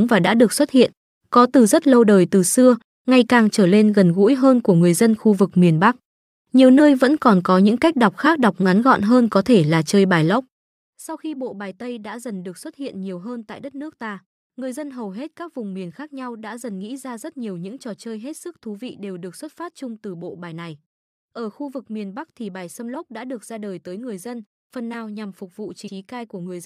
và đã được xuất hiện, có từ rất lâu đời từ xưa, ngày càng trở lên gần gũi hơn của người dân khu vực miền Bắc. Nhiều nơi vẫn còn có những cách đọc khác đọc ngắn gọn hơn có thể là chơi bài lốc. Sau khi bộ bài Tây đã dần được xuất hiện nhiều hơn tại đất nước ta, người dân hầu hết các vùng miền khác nhau đã dần nghĩ ra rất nhiều những trò chơi hết sức thú vị đều được xuất phát chung từ bộ bài này. Ở khu vực miền Bắc thì bài xâm lốc đã được ra đời tới người dân, phần nào nhằm phục vụ chính trí cai của người